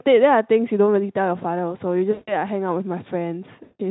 then I think you don't really tell your father also you just that I hang out with my friends okay